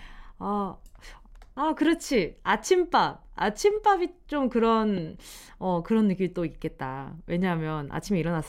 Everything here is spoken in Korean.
어, 아, 그렇지. 아침밥. 아침밥이 좀 그런, 어, 그런 느낌이 또 있겠다. 왜냐하면 아침에 일어났을